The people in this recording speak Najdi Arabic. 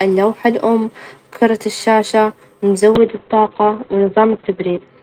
اللوحة الأم كرة الشاشة، مزود الطاقة ،ونظام التبريد